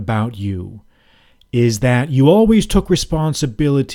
about you is that you always took responsibility